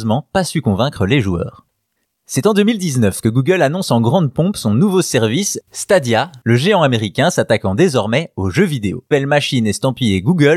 pas su convaincre les joueurs. C'est en 2019 que Google annonce en grande pompe son nouveau service, Stadia, le géant américain s'attaquant désormais aux jeux vidéo. nouvelles machines estampillées Google,